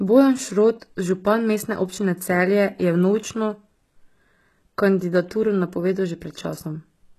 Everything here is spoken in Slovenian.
Bojan Šrot, župan Mestne občine Celje, je vnovično kandidaturo napovedal že pred časom.